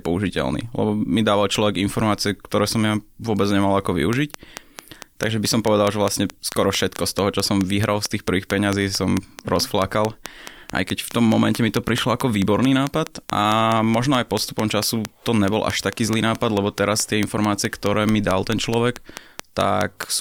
použiteľný, lebo mi dával človek informácie, ktoré som ja vôbec nemal ako využiť. Takže by som povedal, že vlastne skoro všetko z toho, čo som vyhral z tých prvých peňazí, som rozflakal. Aj keď v tom momente mi to prišlo ako výborný nápad a možno aj postupom času to nebol až taký zlý nápad, lebo teraz tie informácie, ktoré mi dal ten človek, tak sú